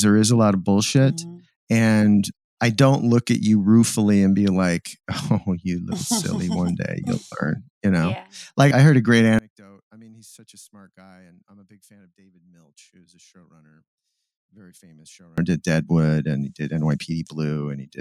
mm a lot of bullshit. mm And I don't look at you ruefully and be like, oh, you little silly, one day you'll learn, you know? Yeah. Like I heard a great anecdote. I mean, he's such a smart guy, and I'm a big fan of David Milch, who's a showrunner, very famous showrunner, did Deadwood and he did NYPD Blue and he did